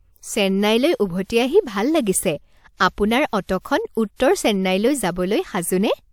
চেন্নাইলৈ উভতি আহি ভাল লাগিছে। আপোনাৰ অ'টোখন উত্তৰ চেন্নাইলৈ যাবলৈ সাজুনে?